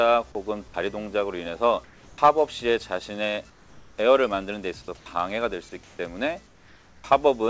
혹은 다리 동작으로 인해서 팝업 시에 자신의 에어를 만드는 데 있어서 방해가 될 수 있기 때문에 팝업은